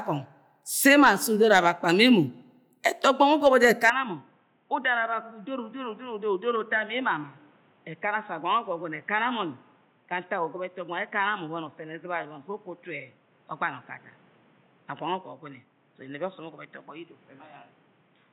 se emo asu udono abakpa ma emmo eto ogbo nue ugobu ekana mo uda ni ebakpa udono udoro udoro. Udoro uta ma emo ama ekara asa ue oguo pure ekana moui ga ntak ugo bo eto ogbe nwe wa nye ekanna mo uboni ufene eltba ayoro ufu ukwu utu-e-e, Ojbom okata ua gwang ogwogume so, eneb ye osom ugobo eto yida uke ma yeeange.